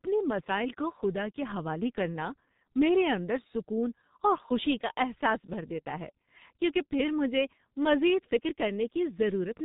اپنے مسائل کو خدا کے حوالے کرنا میرے اندر سکون اور خوشی کا احساس بھر دیتا ہے کیونکہ پھر مجھے مزید فکر کرنے کی ضرورت